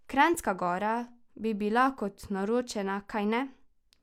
Kranjska Gora bi bila kot naročena, kajne?